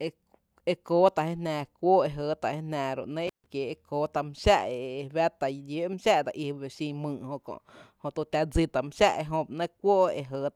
Ek e kóó tá’ jé jnaa, kuóó e jɇɇ tá’ jé jnaa nɇɇ’ kiee’ e kóó tá’ mý xⱥⱥ’ e e fⱥ tá’ llǿǿ’ mý xⱥⱥ’ dse í e xin myy’ jö kö’ jöto tⱥ dsítá’ mý xⱥⱥ ejö ba nɇɇ’ kuóó e jɇɇ